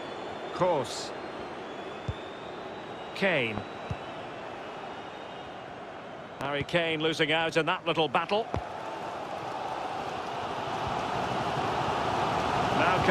Kroos. Kane. Harry Kane losing out in that little battle. Now